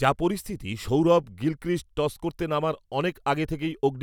যা পরিস্থিতি, Sourav Gilchrist, toss করতে নামার, অনেক, আগে থেকেই